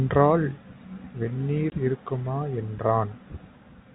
என்றாள். "வெந்நீர் இருக்குமா" என்றான்.